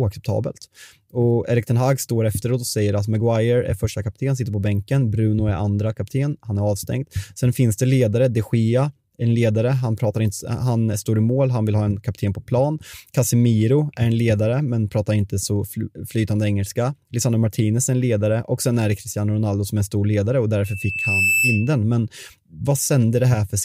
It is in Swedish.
oacceptabelt. Och Erik Ten Hag står efteråt och säger att Maguire är första kapten, sitter på bänken, Bruno är andra kapten, han är avstängd. Sen finns det ledare, de Gea, en ledare. Han, pratar inte, han står i mål, han vill ha en kapten på plan. Casemiro är en ledare, men pratar inte så flytande engelska. Lisandro Martinez är en ledare och sen är det Cristiano Ronaldo som är en stor ledare och därför fick han binden. Men vad sänder det här för